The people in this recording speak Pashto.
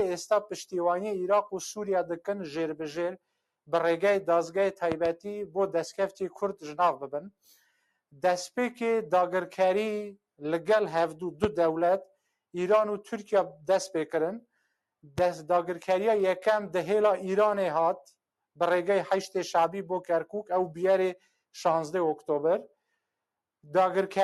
ئێستا پشتیوانی عیراق و سووریا دەکەن ژێربژێر بە ڕێگای دازگای تایبەتی بۆ دەستکەفتی کورد ژناو ببن دەستپێکێ داگرکاری لەگەل هەفتوو دو دەولەت ئیران و تورکیا دەست پێکردن دەست داگرکاریە یەکەم دەهێلا ئیرانێ هات بە ڕێگەی حیشتێ شابی بۆ کەرکک ئەو بیارێ 16 ئۆکتۆبر داگرکاریە